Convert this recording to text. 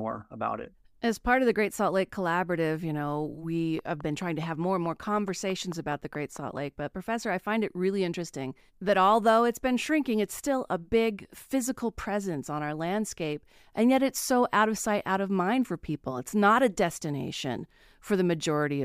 more about it. As part of the Great Salt Lake Collaborative, you know, we have been trying to have more and more conversations about the Great Salt Lake. But, Professor, I find it really interesting that although it's been shrinking, it's still a big physical presence on our landscape. And yet it's so out of sight, out of mind for people. It's not a destination for the majority